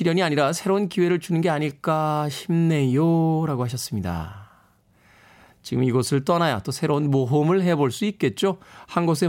시련이 아니라 새로운 기회를 주는 게 아닐까 싶네요. 라고 하셨습니다. 지금 이곳을 떠나야 또 새로운 모험을 해볼 수 있겠죠. 한 곳에